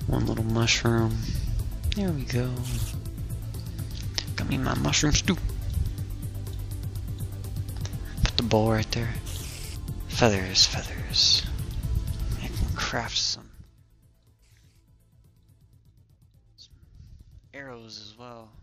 One little mushroom. There we go. Got me my mushroom stew. Put the bowl right there. Feathers, feathers. I can craft some some arrows as well.